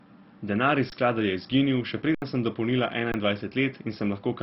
Denar iz sklada je izginil, še preden sem dopolnila enaindvajset let in sem lahko